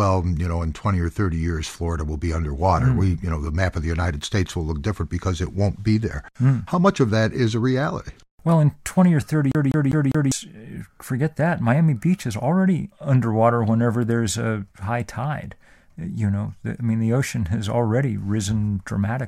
well, you know, in 20 or 30 years, Florida will be underwater. Mm. We, you know, the map of the United States will look different because it won't be there. Mm. How much of that is a reality? Well, in 20 or 30 years, uh, forget that. Miami Beach is already underwater whenever there's a high tide. Uh, you know, I mean, the ocean has already risen dramatically,